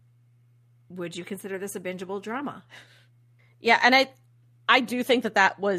Would you consider this a bingeable drama? Yeah, and I, I do think that that